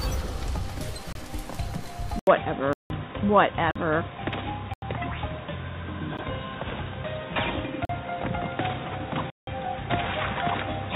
Whatever.